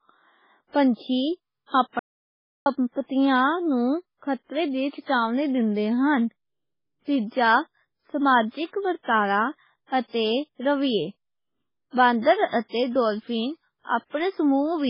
پنچھی اپنے پنچیاں نوں خطرے دے چتاونے دیندے ہن۔ تیجا سماجک برتاوا تے رویے، باندر اتے ڈالفن اپنے سموہ